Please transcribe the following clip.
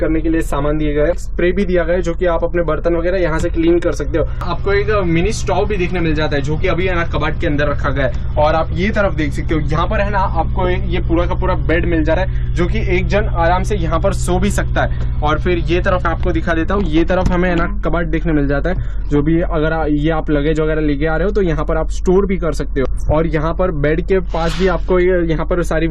करने के लिए सामान दिए गए स्प्रे भी दिया गया है जो कि आप अपने बर्तन वगैरह यहाँ से क्लीन कर सकते हो आपको एक मिनी स्टोव भी देखने मिल जाता है जो कि अभी है ना कबाट के अंदर रखा गया है और आप ये तरफ देख सकते हो यहाँ पर है ना आपको ये पूरा का पूरा बेड मिल जाता है जो कि एक जन आराम से यहाँ पर सो भी सकता है और फिर ये तरफ मैं आपको दिखा देता हूँ ये तरफ हमें है ना कबाट देखने मिल जाता है जो भी अगर ये आप लगेज वगैरह ले लेके आ रहे हो तो यहाँ पर आप स्टोर भी कर सकते हो और यहाँ पर बेड के पास भी आपको यहाँ पर सारी